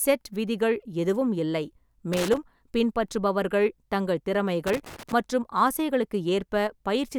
set விதிகள் எதுவும் இல்லை, மேலும் பின்பற்றுபவர்கள் தங்கள் திறமைகள் மற்றும் ஆசைகளுக்கு ஏற்ப பயிற்சி